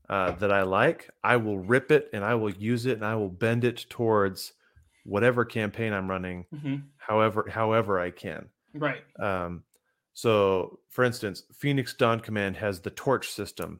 uh, that I like, I will rip it and I will use it and I will bend it towards whatever campaign I'm running, mm-hmm. however however I can. Right. Um, so, for instance, Phoenix Dawn Command has the torch system,